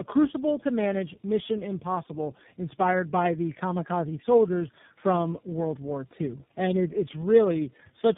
Crucible to Manage Mission Impossible, inspired by the kamikaze soldiers from World War II. And it, it's really such